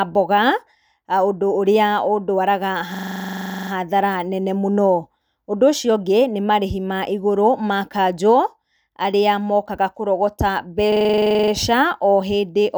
mboga, ũndũ ũrĩa ũndwaraga hathara nene mũno. Ũndũ ũcio ũngĩ nĩ marĩhi ma igũrũ ma kanjũ arĩa mokaga kũrogota mbeca o hĩndĩ